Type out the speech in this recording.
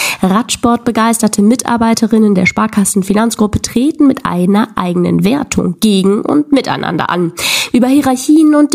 Radsportbegeisterte Mitarbeiterinnen der Sparkassenfinanzgruppe treten mit einer eigenen Wertung gegen und miteinander an, über Hierarchien und